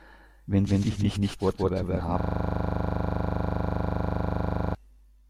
Wenn Sie sich nichts vorzuwerfen haben,